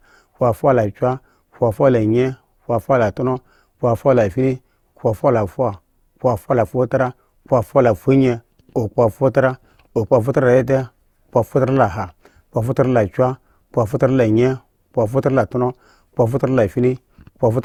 okpo foha la kya okpo foha la anyen okpo foha la tono okpo foha la fyen okpo foha la tono okpo foha la fotara okpo foha la fogen okpo fotara okpo fotara la tete okpo fotara la aha okpo fotara la kya okpo fotara la anyen okpo fotara la tono okpo fotara la fyen okpo